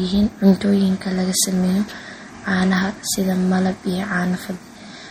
yihiin cuntooyinka laga sameeyo caanaha sida malaab iyo caano fadhi.